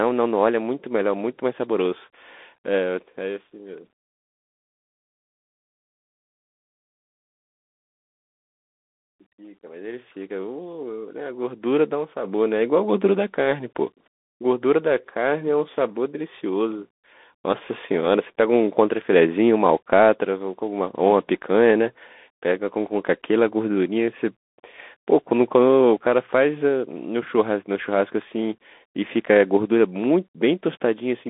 não, não, não, olha, é muito melhor, muito mais saboroso. É, é assim mesmo. Fica, mas ele fica. Uh, né, a gordura dá um sabor, né? É igual a gordura da carne, pô. Gordura da carne é um sabor delicioso. Nossa senhora, você pega um contrafilezinho, uma alcatra, com com uma, ou uma picanha, né? Pega com, com aquela gordurinha, Pô, quando, quando o cara faz eh, no churrasco, no churrasco assim e fica a gordura muito bem tostadinha assim,